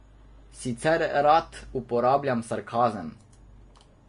Sicer rad uporabljam sarkazem.